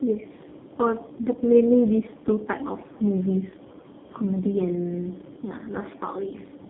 yes or book mainly these two type of movies comedy and ya love stories